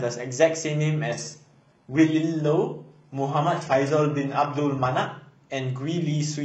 the exact same name as Willin Low Muhamad Faisal Bin Abdul Manap and Gwee Li